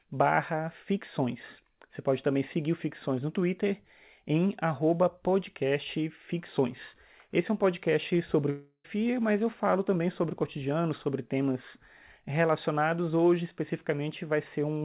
barra ficções. Você pode também seguir o Ficções no Twitter em arroba podcastficções. Esse é um podcast sobre filosofia, mas eu falo também sobre o cotidiano, sobre temas relacionados. Hoje, especificamente, vai ser um